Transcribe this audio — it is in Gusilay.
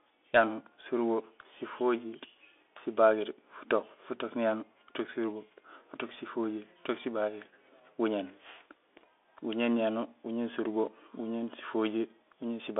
yanuur, surubo, sifojiir, sibagiir, futook, futook niyanuur, futook surubo, futook sifojiir, futook sibagiir, guñéén, guñéén niyanuur, guñéén surubo, guñéén sifojiir, guñéén